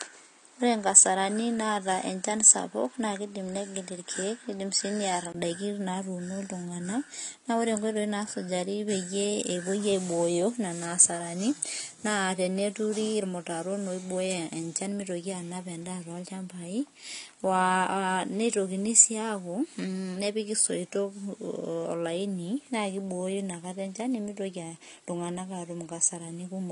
Ore nkasarani naata enchan sapuk na kidim near irkiek near ndakin natuuno ltunganak na ore pepuoi aibooyo nona asarani na teneturi irmutaroni oiboyo enkare pemitoki anao endaa tolchambai nitokini apuo nepiki soitok na kibooyo enchan nimitoki ltunganak atum ngasarani kumok